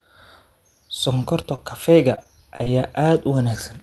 Sonkorta kafeega ayaa aad u wanaagsan.